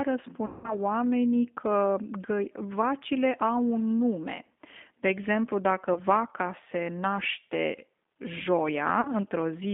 spunea oamenii că găi, vacile au un nume. De exemplu, dacă vaca se naște joia, într-o zi